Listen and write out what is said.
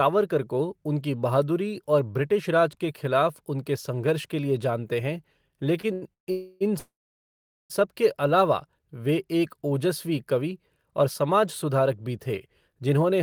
सावरकर को उनकी बहादुरी और ब्रिटिशराज के खिलाफ़ उनके संघर्ष के लिए जानते हैं लेकिन इन सबके अलावा वे एक ओजस्वी कवि और समाज सुधारक भी थे, जिन्होंने